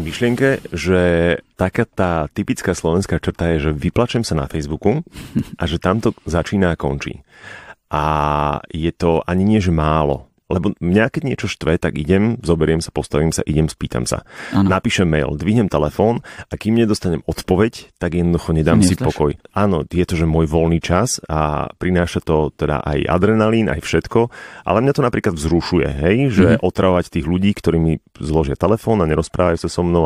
k myšlienke, že taká tá typická slovenská črta je, že vyplačem sa na Facebooku a že tamto začína a končí. A je to ani nie, že málo lebo mňa keď niečo štve, tak idem, zoberiem sa, postavím sa, idem, spýtam sa. Ano. Napíšem mail, dvihnem telefón a kým nedostanem odpoveď, tak jednoducho nedám si pokoj. Áno, je to, že môj voľný čas a prináša to teda aj adrenalín, aj všetko, ale mňa to napríklad vzrušuje, hej, že mm-hmm. otravovať tých ľudí, ktorí mi zložia telefón a nerozprávajú sa so mnou